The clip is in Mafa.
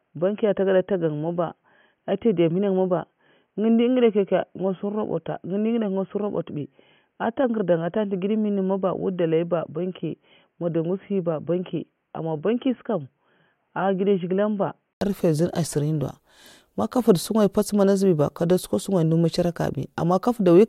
gèd sèkwa bi èngidè kyèkyè ah guiya bi amam man nkè n'woy ngè ngèts lafiya nvu ngaya sa aga gèd'a baki'ngaya sa kam èg gèd zhigilè nkè ndèlè na sum zhigilè ba kib nga nkèts skwi kumba zhigilè n'woy ka